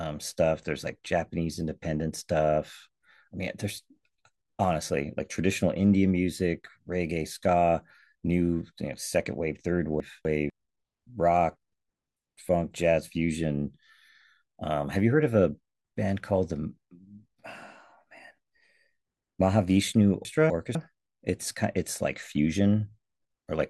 um, stuff. There's like Japanese independent stuff. I mean, there's honestly like traditional Indian music, reggae, ska, new you know, second wave, third wave, rock, funk, jazz fusion. Um, have you heard of a band called the Mahavishnu Orchestra? It's kind, it's like fusion or like